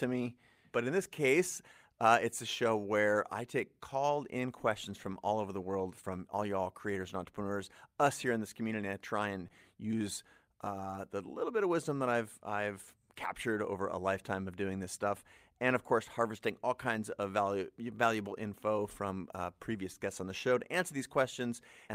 to me. But in this case, uh, it's a show where I take called in questions from all over the world, from all y'all creators and entrepreneurs, us here in this community. And I try and use uh, the little bit of wisdom that I've I've captured over a lifetime of doing this stuff and of course, harvesting all kinds of value, valuable info from uh, previous guests on the show to answer these questions. And